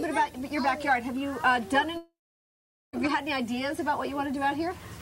bit about your backyard. Have you uh, done have you had any ideas about what you want to do out here?